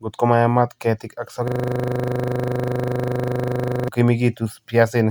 Ngot koma yaamaat keetiig ak sogeek kogimegitu piasinik.